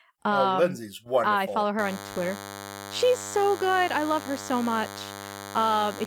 Oh, um, oh, Lindsey's wonderful. I follow her on Twitter. She's so good. I love her so much. Um, if